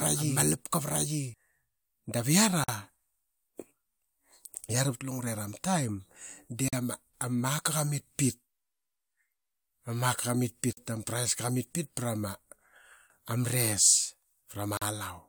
malapki vra qi. Dap iara vat lungurera ma taim dii ama maka qamit pit. Ama maka qamit pit, ama praiska qamit pit pra ma res, ama alau.